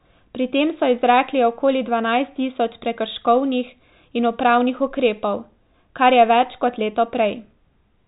Pri tem so izrekli okoli dvanajst tisoč prekrškovnih in upravnih ukrepov, kar je več kot leto prej.